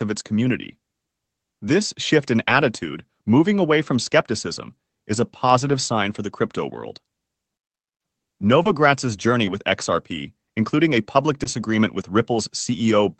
of its community. This shift in attitude, moving away from skepticism, is a positive sign for the crypto world. Novogratz's journey with XRP, including a public disagreement with Ripple's CEO